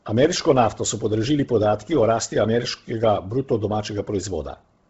Ameriško nafto so podražili podatki o rasti ameriškega bruto domačega proizvoda.